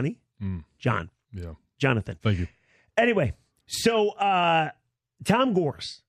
Mm. John. Yeah. Jonathan. Thank you. Anyway, so uh, Tom Gores,